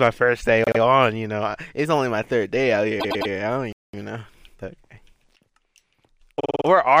my first day on. You know, it's only my third day out here. I don't even know. Okay. we're